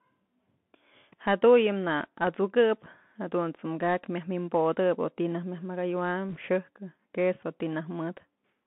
Jaduyë na'a at'sukëp jadunt's ka'akyë myaj wi'inbodëp o ti'i najk myaj mëkayëwayn xëjk queso ti'i najtyë mëdë.